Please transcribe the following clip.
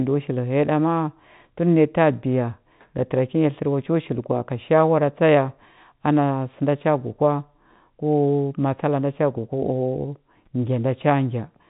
ndəo shili həya ɗa ma a tun naya taa biya ga təra kya nya tlər wa cho shili gwa a ka shawara tsa ya ana sə nda cha gwa kwa ko matsala nda cha gwa kwa o ngya nda cha ngya